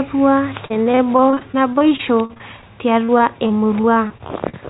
osotua tenebo naboisho tiatua emurua.